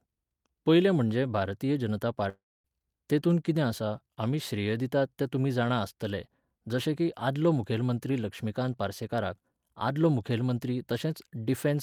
पयलें म्हणजे भारतीय जनता पार्टी. तेतूंत कितें आसा, आमी श्रेय दितात तें तुमी जाणा आसतले, जशें की आदलो मुखेल मंत्री लक्ष्मिकांत पार्सेकाराक, आदलो मुखेल मंत्री तशेंच डिफॅन्स